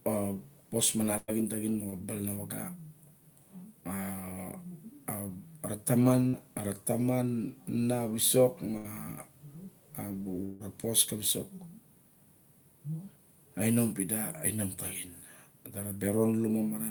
a wos ma nalaxin taxin moxa balana waga. A- a- ratamana, ra tamon na visok ma ra pos ka visok. A inom pida, ainom taxin. Da ra ba eron asu